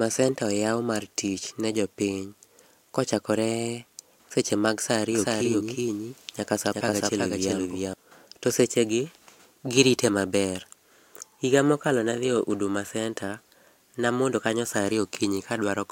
Centre oyaw mar tich ni jopiny kochakore seche mag saa ariyo okinyi nyaka saa apar gachiel odhiambo. To seche gi, girite maber. Higa mokalo nadhi Huduma Centre, namondo kanyo saa ariyo okinyi kadwaro